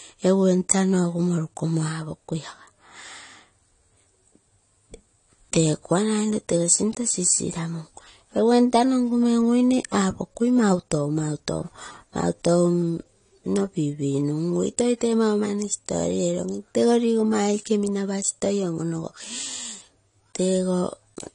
egu entano egu morukomo apokui aga, tee kaanai no tege sinto sisiramungao, entano ngamenguine apokui mautou, mautou, mautou nno pipinuigui toi tee mamani tego rigoma aike minapasi toi on onogom, tego